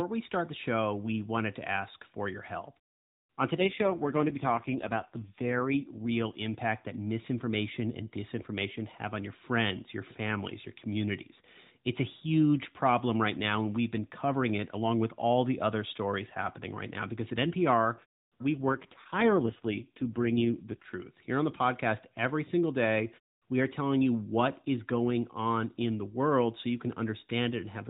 we start the show, we wanted to ask for your help. On today's show, we're going to be talking about the very real impact that misinformation and disinformation have on your friends, your families, your communities. It's a huge problem right now, and we've been covering it along with all the other stories happening right now because at NPR, we work tirelessly to bring you the truth. Here on the podcast, every single day, we are telling you what is going on in the world so you can understand it and have the